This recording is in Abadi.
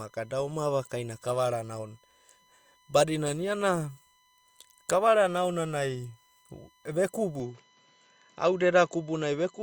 Amaka. Da oma ava kaina kavarana aonanai badina iana kavarana aonanai vekubu, auda eda kubunai vekubu